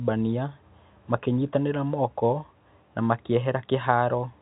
makĩhĩmbania, makĩnyiitanĩra moko na makiehera kĩharo.